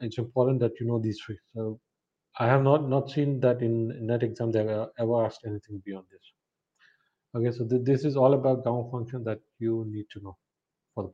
it's important that you know these three so I have not not seen that in net exam they have ever asked anything beyond this. Okay, so th this is all about gamma function that you need to know for the